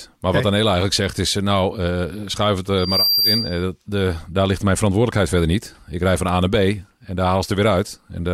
Maar wat Daniela eigenlijk zegt is, eh, nou, uh, schuif het eh, maar achterin. de, daar ligt mijn verantwoordelijkheid verder niet. Ik rij van A naar B en daar haal ze er weer uit. En